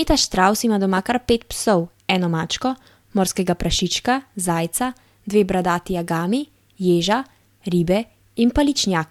Meta Štravs ima doma kar pet psov, eno mačko, morskega prašička, zajca, dve bradati agami, ježa, ribe in paličnjake.